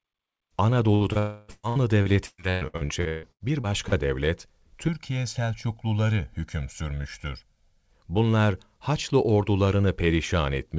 Anadolu'da Osmanlı Devleti'nden önce bir başka devlet, Türkiye Selçukluları hüküm sürmüştür. Bunlar Haçlı ordularını perişan etmiş,